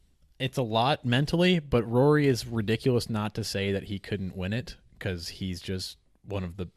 it's a lot mentally, but Rory is ridiculous not to say that he couldn't win it because he's just one of the